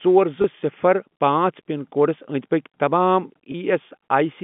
ژور زٕ صِفر پانٛژھ پِن کوڈس انٛدۍ پٔکۍ تمام ای ایس آی سی